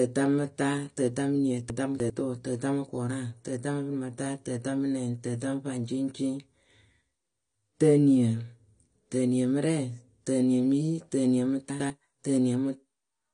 tǝta mɨ ta, tǝta mɨ niǝ, tǝta mɨ tʊʊ, tǝta mɨ kʊraŋ tǝta mɨ pɨrɩmata, tǝta mɨ nɛŋ, tǝta mɨ faŋceŋceŋ. tǝniǝ, tǝniǝ mɨ rɛɩ, tǝniǝ mɨ yi, tǝniǝ mɨ ta, tǝniǝ mɨ,